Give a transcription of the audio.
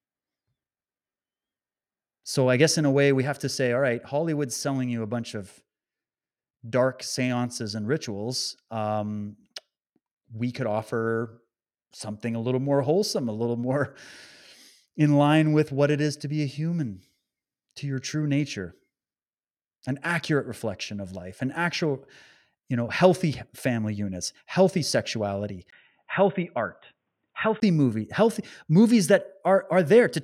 So I guess in a way we have to say, all right, Hollywood's selling you a bunch of dark seances and rituals. Um, we could offer something a little more wholesome, a little more in line with what it is to be a human, to your true nature, an accurate reflection of life, an actual, you know, healthy family units, healthy sexuality, healthy art, healthy movie, healthy movies that are, are there to